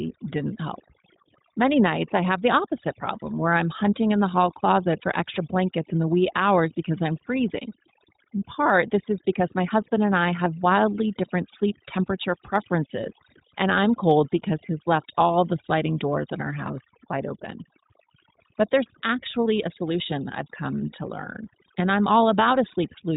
didn't help Many nights I have the opposite problem where I'm hunting in the hall closet for extra blankets in the wee hours because I'm freezing. In part, this is because my husband and I have wildly different sleep temperature preferences, and I'm cold because he's left all the sliding doors in our house wide open. But there's actually a solution I've come to learn. And I'm all about a sleep solution